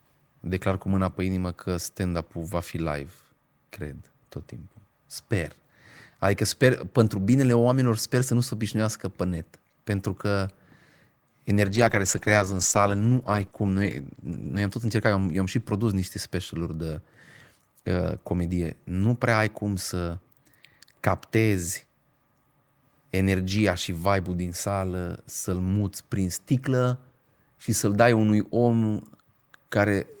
Declar cu mâna pe inimă că stand-up-ul va fi live, cred, tot timpul. Sper. Adică sper, pentru binele oamenilor, sper să nu se obișnuiască pe net. Pentru că energia care se creează în sală, nu ai cum. Noi, noi am tot încercat, eu am, eu am și produs niște specialuri de uh, comedie. Nu prea ai cum să captezi energia și vibe-ul din sală, să-l muți prin sticlă și să-l dai unui om care